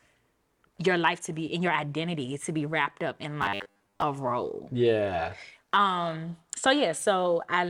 your life to be in your identity to be wrapped up in like a role. Yeah. Um so yeah, so I